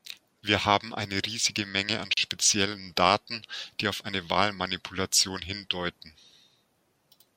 Wir haben eine riesige Menge an speziellen Daten, die auf eine Wahlmanipulation hindeuten.